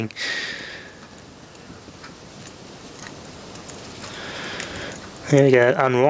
I'm going